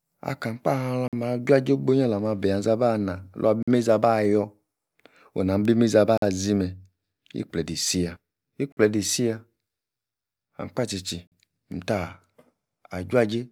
Akam-kpah, alamah juajei ogbonyi-alama- bia-ze abanah, luan-bi-meizi abayor, ohn-nama-bimeizi abah-zi meh, igledei-isi yah igbledei isi-yah, ahm-kpah jiji ntah ajujei